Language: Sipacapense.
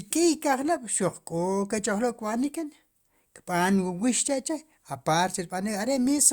k'ij ke ajklob' ko ke kech ajk'lob' kb'anken kb'an wu wix chachre apr chre rbanik aremis